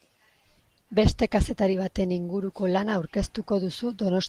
Beste kazetari baten inguruko lana aurkeztuko duzu